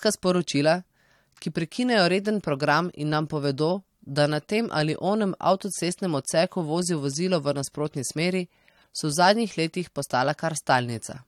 sporočila, ki prekinejo reden program in nam povedo, da na tem ali onem avtocestnem odseku vozi vozilo v nasprotni smeri, so v zadnjih letih postala kar stalnica.